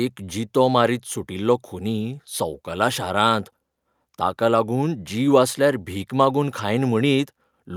एक जितो मारीत सुटिल्लो खुनी संवकला शारांत. ताका लागून जीव आसल्यार भीक मागून खायन म्हणीत,